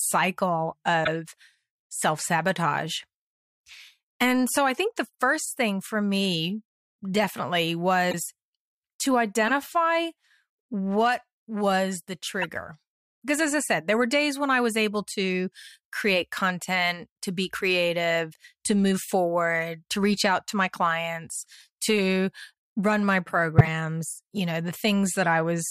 cycle of self-sabotage? And so I think the first thing for me definitely was to identify what was the trigger. Because as I said, there were days when I was able to create content, to be creative, to move forward, to reach out to my clients, to run my programs, you know, the things that I was